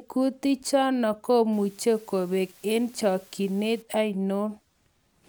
kutik chano komuche kopang eng chakinet aniong